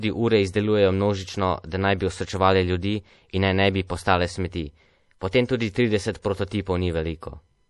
ure izdelujejo množično, da naj bi osrečevale ljudi in naj ne bi postale smeti, potem tudi trideset prototipov ni veliko.